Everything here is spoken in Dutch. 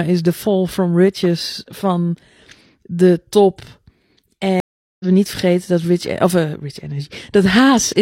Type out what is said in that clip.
is de Fall from Riches van de top. En we niet vergeten dat Rich, of, eh, Rich Energy, dat Haas in